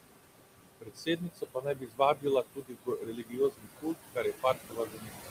Predsednico pa naj bi zvabila tudi v religiozni kult, kar je Parkova zanikala.